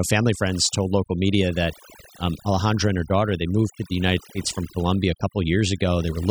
family friends told local media that um, alejandra and her daughter they moved to the united states from colombia a couple years ago they were